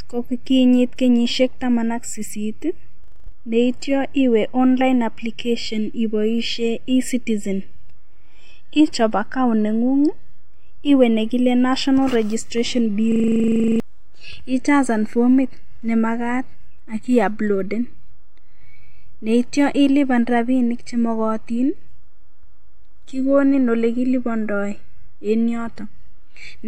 kokiriit kenyishek Taman ak sit neityoniwe online application ibaishen e citizen ichop account nengung iwe nekile national registration biro ichasan formit nemakat akiuploden neityoniliban rabinik chemakatin kekoni yelekilubandae en yoton